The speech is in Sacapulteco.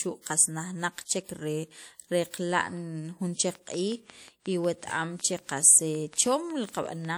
qas najnaq chek reqla'n jun chek q'iij iwet am che qas chom qab'anan